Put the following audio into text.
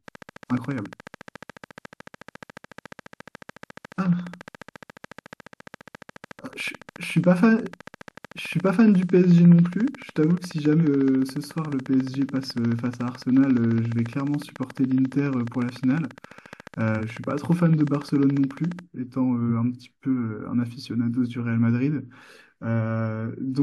incroyable. Ah, je, je suis pas fan, je suis pas fan du PSG non plus. Je t'avoue que si jamais euh, ce soir le PSG passe euh, face à Arsenal, euh, je vais clairement supporter l'Inter euh, pour la finale. Euh, je suis pas trop fan de Barcelone non plus, étant euh, un petit peu euh, un aficionados du Real Madrid. Euh, donc